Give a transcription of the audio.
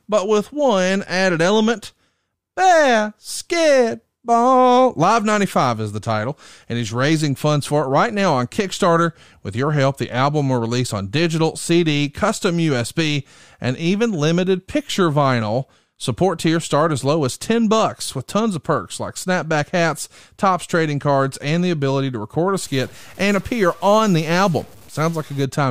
but with one added element basketball. Ball. Live 95 is the title, and he's raising funds for it right now on Kickstarter. With your help, the album will release on digital, CD, custom USB, and even limited picture vinyl. Support tiers start as low as 10 bucks with tons of perks like snapback hats, Topps trading cards, and the ability to record a skit and appear on the album. Sounds like a good time